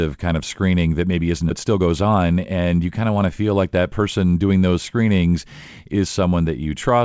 kind of screening that maybe isn't but still goes on. And you kind of want to feel like that person doing those screenings is someone that you trust,